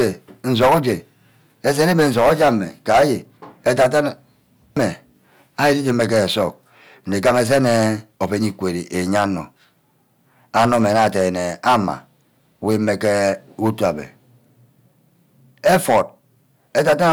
nŝoho aje esen ua usoho nje ame gha-aje agagana ari îreme ke esug nne ghahe esen enh oven equare iye anor. anor mme dene amah we íme ke obí-ama evort ededa